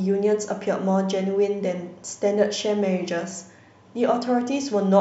unions appeared more genuine than standard sham marriages the authorities were not